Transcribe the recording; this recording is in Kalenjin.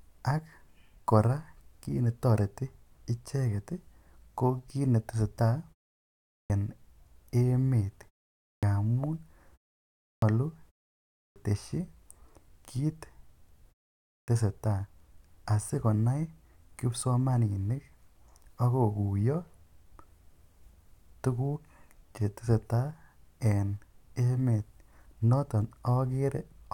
Ak kora kiit netoreti icheget ko kiit netestai en emet ngamun nyolu ketesyi kiit netesetai asikonai kipsomaninik ak koguiyo, tuguk che tesetai en emet. Noton ogere